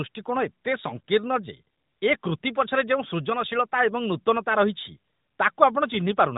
ଦୃଷ୍ଟିକୋଣ ଏତେ ସଙ୍କୀର୍ଣ୍ଣ ଯେ ଏ କୃତି ପଛରେ ଯେଉଁ ସୃଜନଶୀଳତା ଏବଂ ନୂତନତା ରହିଛି, ତା'କୁ ଆପଣ ଚିହ୍ନି